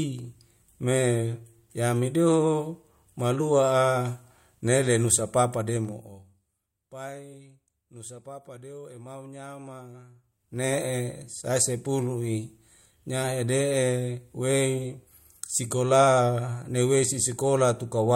me yamedeouhoho malua nae lelusa papa demo'o. pai nusa papa de'o emau nyama ne'e sai sepulu'i nya'ede'e wei sikola nawei sisikola